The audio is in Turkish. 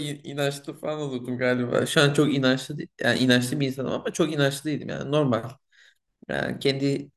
in- inançlı falan olurdum galiba. Şu an çok inançlı değil- yani inançlı bir insanım ama çok inançlıydım yani normal. Yani kendi